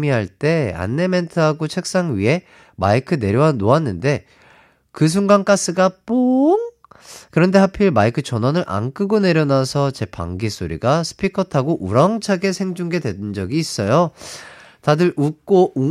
할 때 안내 멘트하고 책상 위에 마이크 내려와 놓았는데 그 순간 가스가 뽕! 그런데 하필 마이크 전원을 안 끄고 내려놔서 제 방귀 소리가 스피커 타고 우렁차게 생중계된 적이 있어요. 다들 웃고